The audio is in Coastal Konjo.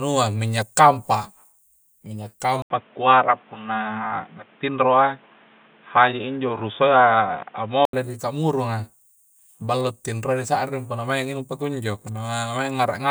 Anua minya kampa minya kampa ku arap punna nangtindroa haji' i injo russoia a mole ri kamurunga ballo tinroa ri'saring punna maengi nginung pakunjo nga